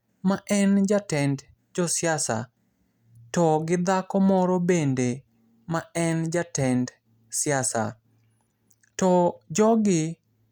ma en jatend josiasa. To, gi dhako moro bende ma en jatend siasa. To jogi,